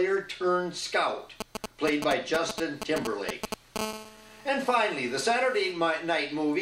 turned scout, played by Justin Timberlake. And finally, the Saturday night movie